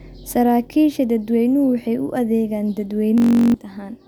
Saraakiisha dadweynuhu waxay u adeegaan dadweynaha guud ahaan.